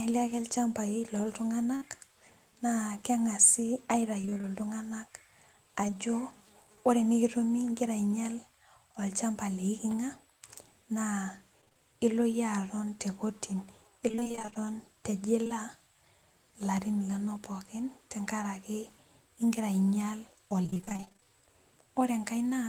ichampai looltungank naa kengasi aitayiolo ajo ore pee kitumi ingira ainyal olchampa leikinga naa ilo yie aton tekotini ashu ilo yie aton tejila larin linonok pookin tenkaraki ingira ainyal olikae ,ore enkae naa